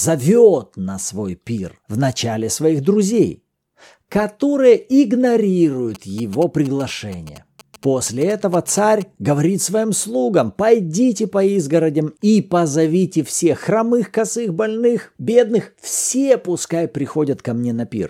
зовет на свой пир в начале своих друзей, которые игнорируют его приглашение. После этого царь говорит своим слугам, «Пойдите по изгородям и позовите всех хромых, косых, больных, бедных, все пускай приходят ко мне на пир»